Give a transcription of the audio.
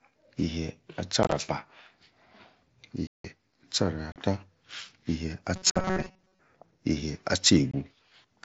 e-hie-ah-tcharapa, e-hie-ah-tcharata, e-hie-ah-tcha-arenyi, e-hie-ah-tchei-gu,